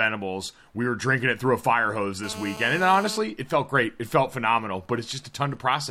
Venables, we were drinking it through a fire hose this weekend, and honestly, it felt great. It felt phenomenal, but it's just a ton to process